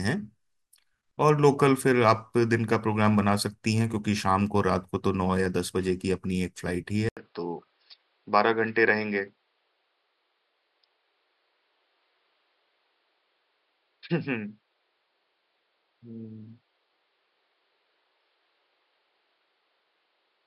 हैं और लोकल फिर आप दिन का प्रोग्राम बना सकती हैं क्योंकि शाम को रात को तो नौ या दस बजे की अपनी एक फ्लाइट ही है तो बारह घंटे रहेंगे हम्म